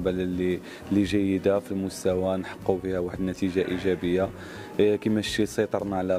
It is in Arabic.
اللي اللي جيده في المستوى نحققوا فيها واحد النتيجه ايجابيه آه، كما شتي سيطرنا على